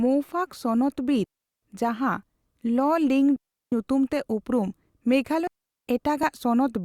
ᱢᱚᱣᱯᱷᱟᱠ ᱥᱚᱱᱚᱛ ᱵᱤᱨ, ᱡᱟᱦᱟᱸ ᱞᱚ ᱞᱤᱝᱰᱳᱦᱚ ᱧᱩᱛᱩᱢ ᱛᱮ ᱩᱯᱨᱩᱢ, ᱢᱮᱜᱷᱟᱞᱚᱭ ᱮᱴᱟᱜ ᱟᱜ ᱥᱚᱱᱚᱛ